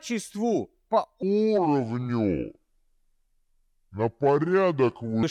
качеству, по уровню на порядок выше